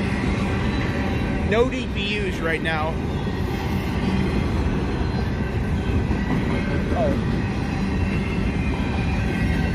No DPUs right now.